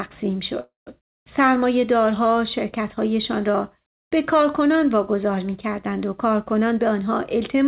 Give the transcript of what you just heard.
تقسیم شد. سرمایه دارها شرکت هایشان را به کارکنان واگذار می کردند و کارکنان به آنها التماس